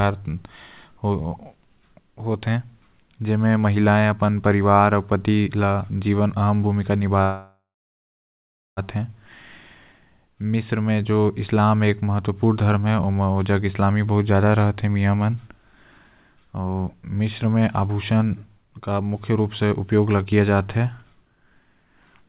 जाते।